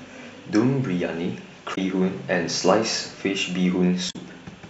Dum Briyani Bee Hoon and Sliced Fish Bee Hoon Soup